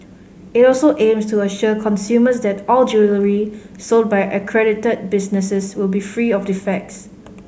it also aims to assure consumers that all jewellery sold by accredited businesses will be free of defects